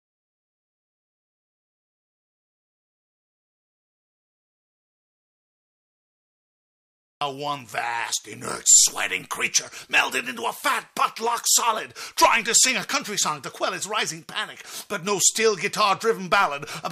Every now one vast, inert, sweating creature, melded into a fat butt lock solid, trying to sing a country song to quell its rising panic. But no steel guitar driven ballad